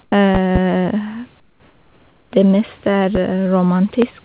Det meste er romantisk